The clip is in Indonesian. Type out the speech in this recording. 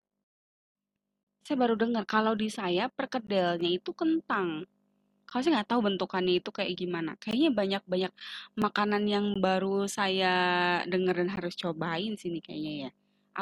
Saya baru dengar kalau di saya perkedelnya itu kentang. Kalau saya nggak tahu bentukannya itu kayak gimana. Kayaknya banyak-banyak makanan yang baru saya dengar dan harus cobain sini kayaknya ya.